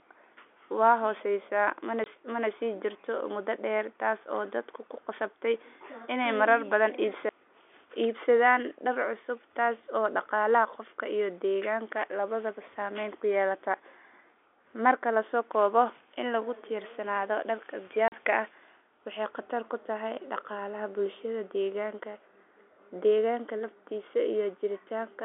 waa hooseysa mana sii jirto muddo dheer taas oo dadka ku khasabta inay marar badan iibsadaan dhar cusub taas oo dhaqaalaha qofka iyo deegaanka labadaba saameyn ku yeelata. Marka la soo koobo in lagu tiirsanaado dharka diyaarka ah waxay khatar ku tahay dhaqaalaha bulshada deegaanka deegaanka laftiisa iyo jiritaanka